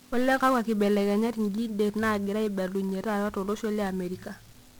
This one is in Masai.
olly kakua kibelekenyat enji det naagira aibalunye taata tolosho leamerica